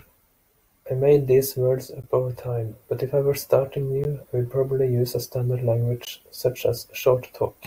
I made these words up over time, but if I were starting new I would probably use a standard language such as Short Talk.